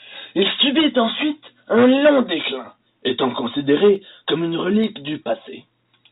Il subit ensuite un long déclin, étant considéré comme une relique du passé.